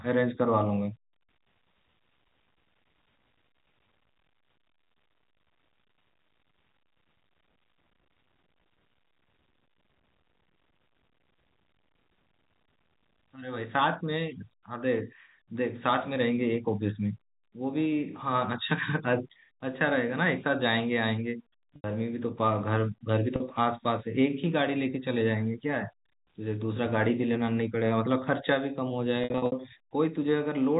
arrange करवा लूंगा अरे भाई साथ में हाँ, देख देख साथ में रहेंगे एक ऑफिस में वो भी हाँ अच्छा अच्छा रहेगा ना एक साथ जाएंगे आएंगे घर में भी तो पा, घर घर भी तो आस पास है एक ही गाड़ी लेके चले जाएंगे क्या है तुझे दूसरा गाड़ी भी लेना नहीं पड़ेगा मतलब खर्चा भी कम हो जाएगा और कोई तुझे अगर लोड